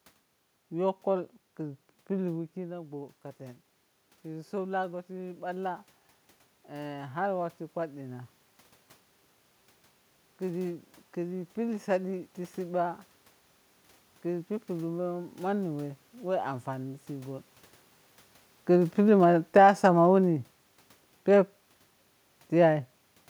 yokkol kiri pil wukhuna wo ɓho ka tei khire sob lagho tiyi ɓacha har watu ɓhaddina khiri pol aditi sibba, kiri pibpib mai we wo amfani sighonghan ma tasa ma woni peb tiyai